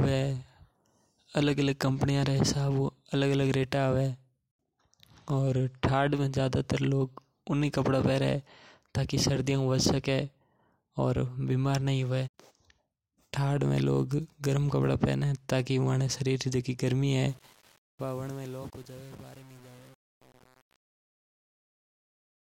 वे अलग अलग कंपनिया रे हिसाब हु कपड़ा आया करे।